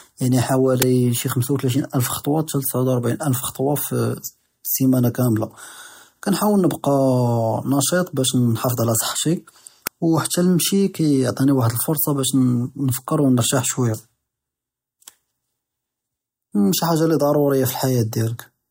יעני חוואלי שי חמסה ותלתין אלף חטווא תעתסעוד וואחד וורבעין אלף חטווא פלא אסימאנה כמלא כנחاول נבקא אה נשיט באש נחאפד עלא צחתי וחתי אלמשי כיעטיני וואחד אלפרצא באש ננפכר ונרתח שויה אה אה ומשי חאגה לי דרוריה פלאחיאת דיאלק.